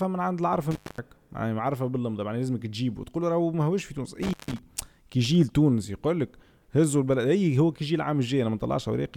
من عند العرف يعني معرفه باللمضه يعني لازمك تجيب وتقول له راهو ماهوش في تونس كي يجي لتونس يقول لك هزوا البلد اي هو كيجي العام الجاي انا ما نطلعش اوراقي